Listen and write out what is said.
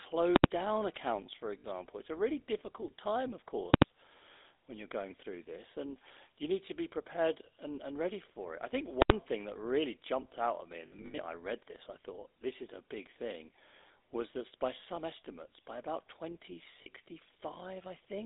close down accounts, for example. It's a really difficult time, of course when you're going through this and you need to be prepared and, and ready for it. I think one thing that really jumped out at me and the minute I read this, I thought this is a big thing, was that by some estimates, by about 2065, I think,